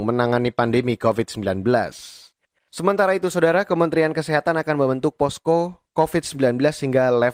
menangani pandemi COVID-19. Sementara itu, Saudara, Kementerian Kesehatan akan membentuk posko COVID-19 hingga level